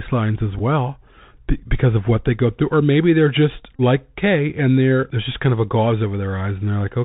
baselines as well because of what they go through or maybe they're just like K, and they're there's just kind of a gauze over their eyes and they're like